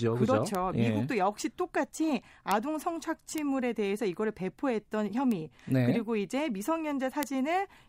그렇죠. 그렇죠. 미국도 역시 똑같이 아동 성착취물에 대해서 이거를 배포했던 혐의, 네. 그리고 이제 미성년자 사진을